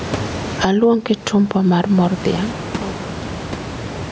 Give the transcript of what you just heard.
Aluong kitumbua mar mor dhiang' kowuok chicken inn